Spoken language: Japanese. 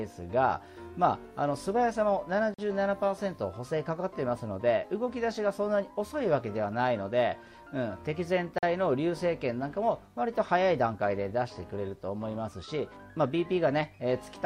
すが、まあ、あの素早さも77%補正かかっていますので動き出しがそんなに遅いわけではないので、うん、敵全体の流星拳なんかも割と早い段階で出してくれると思いますし、まあ、BP がね、えー、尽きた